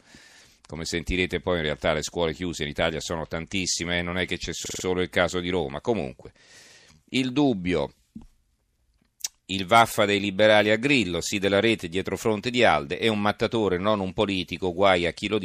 come sentirete poi in realtà le scuole chiuse in Italia sono tantissime non è che c'è solo il caso di Roma. Comunque, il dubbio, il vaffa dei liberali a Grillo, sì della rete dietro fronte di Alde, è un mattatore, non un politico, guai a chi lo